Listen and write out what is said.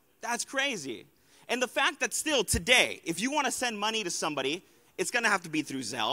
that's crazy. And the fact that still today, if you want to send money to somebody, it's going to have to be through Zelle,